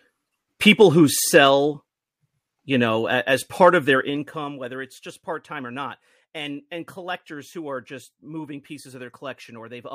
people who sell, you know, a, as part of their income, whether it's just part time or not, and and collectors who are just moving pieces of their collection, or they've